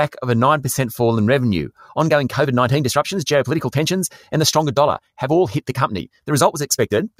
back of a 9% fall in revenue, ongoing COVID 19 disruptions, geopolitical tensions, and the stronger dollar have all hit the company. The result was expected. The